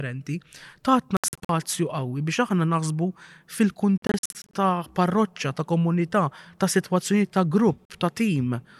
differenti tatna spazju qawwi biex aħna naħsbu fil-kuntest ta' parroċċa, ta' komunità, ta' sitwazzjonijiet ta' grupp, ta' tim